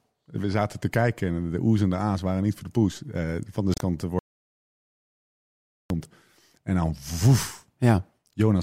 we zaten te kijken en de oes en de a's waren niet voor de poes. Eh, van de zijkant wordt, gefilmd. En dan woef. Ja. Jonas